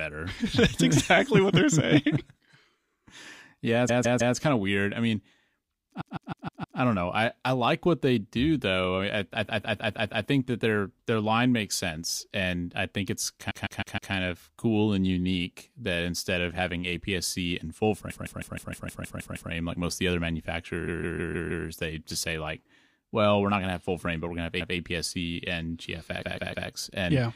better. That's exactly what they're saying. yeah, it's kind of weird. I mean, I don't know. I, I like what they do though. I, I think that their their line makes sense, and I think it's kind of cool and unique that instead of having APS-C and full frame like most of the other manufacturers, they just say like, well, we're not gonna have full frame, but we're gonna have APS-C and GFX, and yeah,